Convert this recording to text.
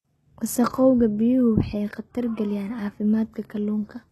Wasakhowga biyuhu waxay khatar gelinayaan caafimaadka kalluunka.